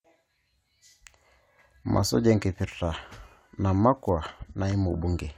Masuj enkipirta namakwa naimu bunge